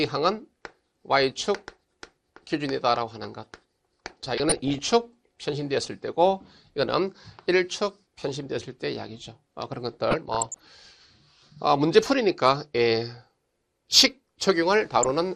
항은 Y축 기준이다라고 하는 것. 자, 이거는 2축 편심되었을 때고 이거는 1축 편심되었을 때이죠 어, 아, 그런 것들 뭐 어, 아, 문제 풀이니까 예, 식 적용을 다루는